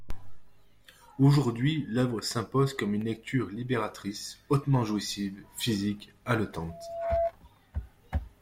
Aujourd'hui, l'œuvre s'impose comme une lecture libératrice, hautement jouissive, physique, haletante.